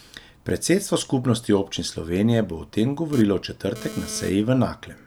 Predsedstvo Skupnosti občin Slovenije bo o tem govorilo v četrtek na seji v Naklem.